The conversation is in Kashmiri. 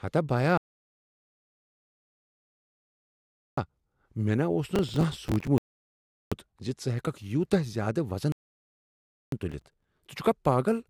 ہتا بایا! مےٚ نا اوس نہٕ زانہہ سوچمت ژٕ ہیککھ یوتاہ زیادٕ وزن تلتھ، ژٕ چھکھا پاگل! !